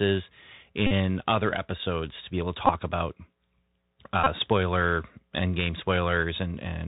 in other episodes to be able to talk about uh, spoiler Endgame spoilers and and